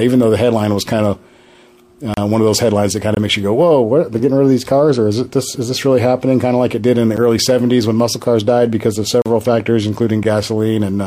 even though the headline was kind of uh, one of those headlines that kind of makes you go, "Whoa, what? They're getting rid of these cars, or is it this? Is this really happening?" Kind of like it did in the early '70s when muscle cars died because of several factors, including gasoline and